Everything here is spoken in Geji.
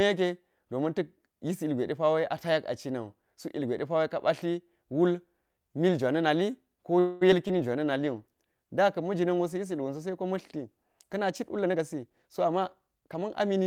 yekka, domin ta̱k yis ilgwe a ta̱ya̱k a cinawu suk ilgwe ɗepa̱ ka pa̱tlikwu miljwa̱ na̱ na̱li ko ilkeni wa na̱ na̱lliwu, daka̱n ma̱jinna̱n wo yis ilgonso saiko mla̱rti ka̱na̱ citwulla̱ na̱ ga̱si so amma̱ kama̱n ami na̱k